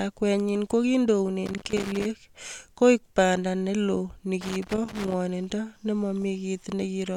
Lakwet nyin kokindoune kelyek koek panda ne lo ningibo ngwonindo ne momi kit nekeroken.